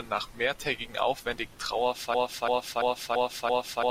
nach mehrtägigen aufwendigen Trauerfeiern